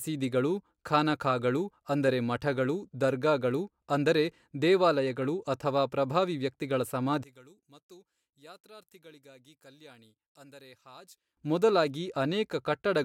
ಮಸೀದಿಗಳು, ಖಾನಖಾಗಳು, ಅಂದರೆ ಮಠಗಳು, ದರ್ಗಾಗಳು, ಅಂದರೆ ದೇವಾಲಯಗಳು ಅಥವಾ ಪ್ರಭಾವಿ ವ್ಯಕ್ತಿಗಳ ಸಮಾಧಿಗಳು ಮತ್ತು ಯಾತ್ರಾರ್ಥಿಗಳಿಗಾಗಿ ಕಲ್ಯಾಣಿ ಅಂದರೆ ಹಾಜ್, ಮೊದಲಾಗಿ ಅನೇಕ ಕಟ್ಟಡಗಳನ್ನು